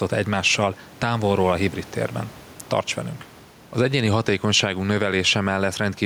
egymással távolról a hibrid térben. Tarts velünk! Az egyéni hatékonyságunk növelése mellett rendkívül